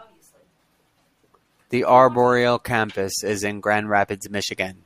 The arboreal campus is in Grand Rapids, Michigan.